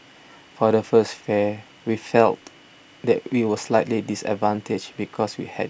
for the first fair we felt that we were slightly disadvantaged because we had